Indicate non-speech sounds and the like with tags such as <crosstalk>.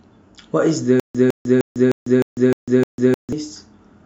<noise> What IS The Agencies